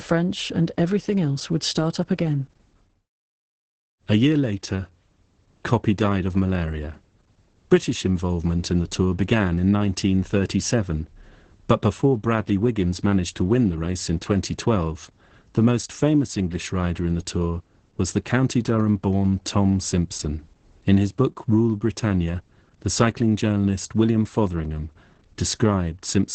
French, and everything else would start up again. A year later, Coppi died of malaria. British involvement in the tour began in 1937 but before Bradley Wiggins managed to win the race in 2012, the most famous English rider in the Tour was the County Durham born Tom Simpson. In his book Roule Britannia, the cycling journalist William Fotheringham described Simpson's